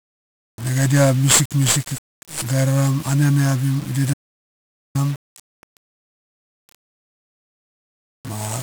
negaidia music music k- gadaram, aneane abim idiada sisinam, ma